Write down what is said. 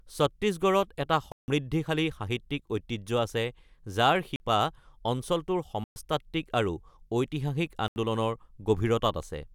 ছত্তীশগড়ত এটা সমৃদ্ধিশালী সাহিত্যিক ঐতিহ্য আছে যাৰ শিপা অঞ্চলটোৰ সমাজতাত্ত্বিক আৰু ঐতিহাসিক আন্দোলনৰ গভীৰতাত আছে।